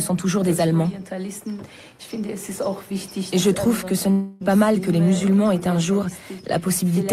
sont toujours des Allemands. Et je trouve que ce ne pas mal que les musulmans aient un jour la possibilité